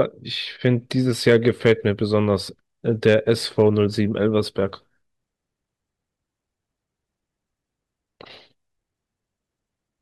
ich finde, dieses Jahr gefällt mir besonders äh, der SV 07 Elversberg.